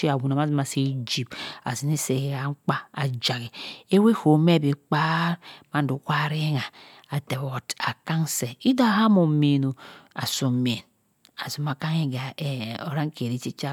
shi per jibe azini pher ahe han kpa ajai ewo kho meh bi kpa mando kha rangha ateword akangseh ida hamoomieno asoho omien a zimi-mah kanghi hey hey arangken chicha